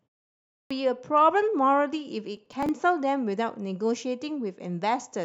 be a problem morally if it cancelled them without negotiating with investors